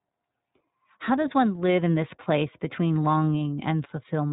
How does one live in this place between longing and fulfillment?